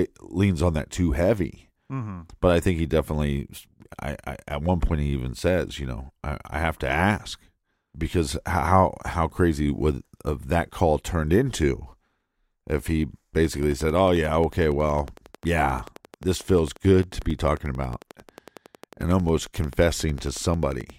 leans on that too heavy. Mm-hmm. But I think he definitely, I, I, at one point he even says, you know, I, I have to ask because how how crazy would of that call turned into if he basically said, oh yeah, okay, well, yeah, this feels good to be talking about, and almost confessing to somebody,